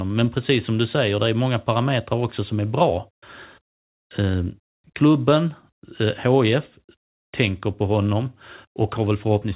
Men precis som du säger, det är många parametrar också som är bra. klubben, HIF eh, tänker på honom och har väl förhoppningsvis